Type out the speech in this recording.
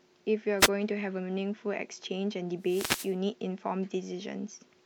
if you're going to have A meaningful exchange and debate you need informed decisions